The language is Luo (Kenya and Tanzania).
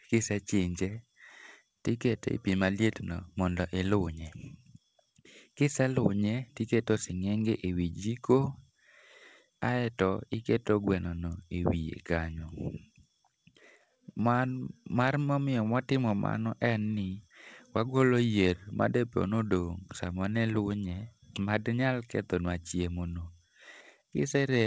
ka ise chinje to iketo e pi malietno mondo ilunye. Ka iselunye to iketo e sing'enge ewi jiko aeto iketo gwenono ewiye kanyo mar momiyo watimo mano en ni wagolo yier madepo ni odong' sama ne ilunye manyalo kethonua chiemono. Ka ise